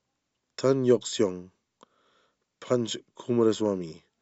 Tan Yeok Seong Punch Coomaraswamy